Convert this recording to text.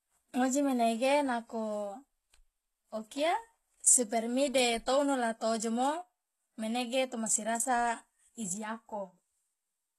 ngoji manege nako okia supermi de tounu la to ojomo menege tomasi rasa iji ako.